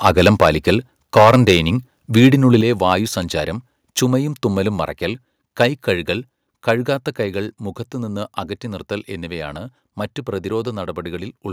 അകലം പാലിക്കൽ, ക്വാറന്റൈനിംഗ്, വീടിനുള്ളിലെ വായുസഞ്ചാരം, ചുമയും തുമ്മലും മറയ്ക്കൽ, കൈ കഴുകൽ, കഴുകാത്ത കൈകൾ മുഖത്ത് നിന്ന് അകറ്റി നിർത്തൽ എന്നിവയാണ് മറ്റ് പ്രതിരോധ നടപടികളിൽ